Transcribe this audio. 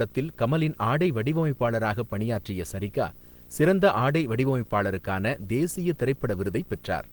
கமலின் ஆடை வடிவமைப்பாளராக பணியாற்றிய சரிகா, சிறந்த ஆடை வடிவமைப்பாளருக்கான தேசிய திரைப்பட விருதைப் பெற்றார்.